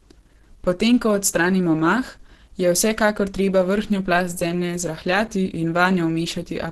Potem ko odstranimo mah, je vsekakor treba vrhnjo plast zemlje zrahljati in vanjo vmešati